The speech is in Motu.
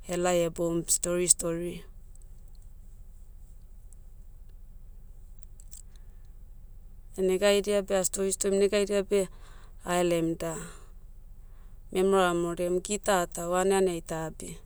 helai eboum stori stori. Negaidia beh ah stori storim negaidia beh, ahelaim da, memero amaorodiam gita atahu aneane aita abi.